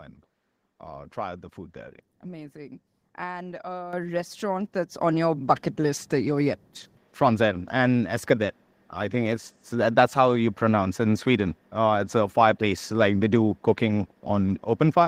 and uh, try the food there. Amazing. And a restaurant that's on your bucket list that you're yet? Frantzén and Ekstedt. I think it's that's how you pronounce in Sweden. Uh, it's a fireplace, like they do cooking on open fire.